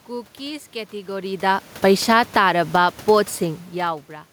Cookies ꯀꯦꯇꯤꯒꯣꯔꯤꯗ ꯄꯩꯁꯥ ꯇꯥꯔꯕ ꯄꯣꯠꯁꯤꯡ ꯌꯥꯎꯕꯔ?